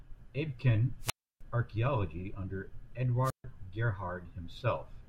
Abeken archeology under Eduard Gerhard himself.